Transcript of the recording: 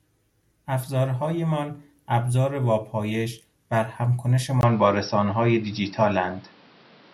افزارههایمان ابزار واپایش برهمکنشمان با رسانههای دیجیتالند